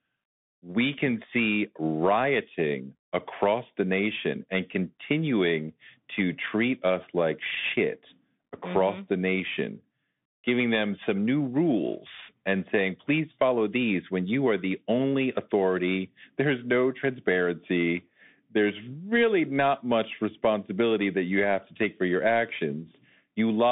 we can see rioting across the nation and continuing to treat us like shit across mm-hmm. the nation, giving them some new rules and saying, please follow these when you are the only authority. There's no transparency there's really not much responsibility that you have to take for your actions. You lie